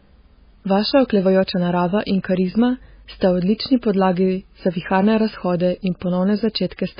Vaša oklevajoča narava in karizma sta odlični podlagi za viharne razhode in ponovne začetke